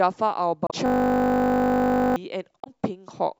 Jaafar Albar Charles Buckley and Ong Peng Hock